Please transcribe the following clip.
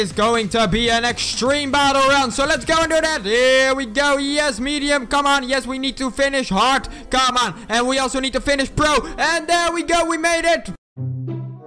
is going to be an extreme battle round. So let's go and do that. Here we go. Yes, medium. Come on. Yes, we need to finish hard. Come on. And we also need to finish pro. And there we go. We made it.